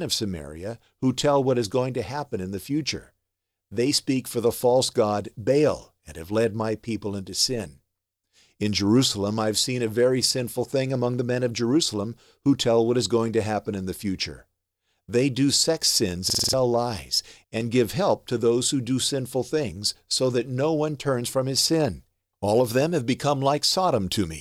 of Samaria who tell what is going to happen in the future. They speak for the false god Baal and have led my people into sin. In Jerusalem, I've seen a very sinful thing among the men of Jerusalem who tell what is going to happen in the future. They do sex sins tell lies, and give help to those who do sinful things, so that no one turns from his sin. All of them have become like Sodom to me.